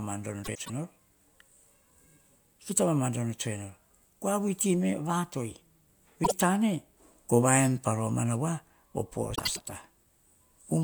mamadono tsue nor kita mamandono tsue nor kuawi me vatoi vei tane vaen paromana vaa vo po sata